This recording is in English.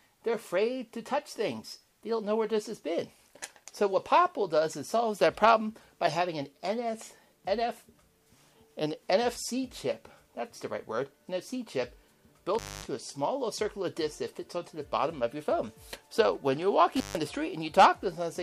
they're afraid to touch things. They don't know where this has been. So what Popl does is solves that problem by having an NS, NF an NFC chip, that's the right word, NFC chip, built into a small little circular disc that fits onto the bottom of your phone. So when you're walking the street and you talk to someone, say,